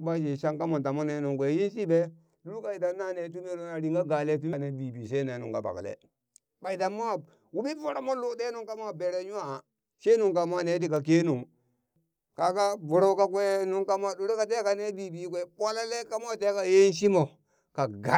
kwa she shangha mon tamon ne nungkwe yinshiɓe? lul ka idan na ne tumiyo na ringa gale tumi ga ne bibi she nungka ɓakle, ɓa idan mo wuɓi voro mon lo ɗe nung kamo bere nwa she nungka mo ne tika kenung kaga voro kakwe nungka mo ɗore kane bibi kwe ɓwalale kamo teha yen shimo ka gara